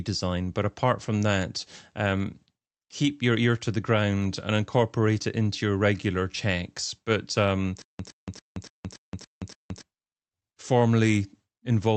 redesign. But apart from that, um, keep your ear to the ground and incorporate it into your regular checks. But um, formally involve